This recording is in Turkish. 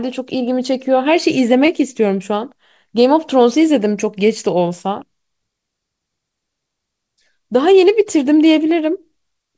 de çok ilgimi çekiyor. Her şeyi izlemek istiyorum şu an. Game of Thrones'u izledim çok geç de olsa. Daha yeni bitirdim diyebilirim.